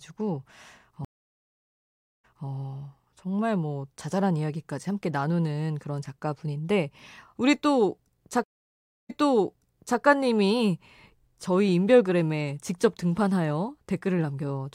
어, 정말 뭐 자잘한 이야기까지 함께 나누는 그런 작가분인데, 우리 또 작가님이 저희 인별그램에 직접 등판하여 댓글을